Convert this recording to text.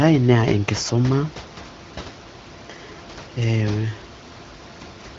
enkae naa enkisuma